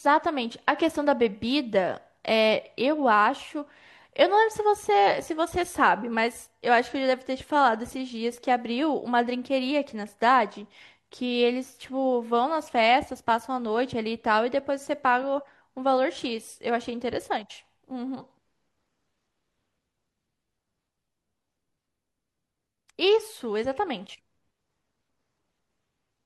exatamente. A questão da bebida, é, eu acho. Eu não lembro se você, se você sabe, mas eu acho que eu já deve ter te falado esses dias que abriu uma drinqueria aqui na cidade, que eles, tipo, vão nas festas, passam a noite ali e tal, e depois você paga um valor X. Eu achei interessante. Uhum. Isso, exatamente.